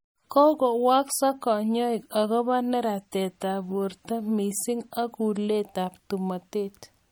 Kakokwang'sa kanyaik akobo neratet ab borto misiing, ak kulet ab tomotet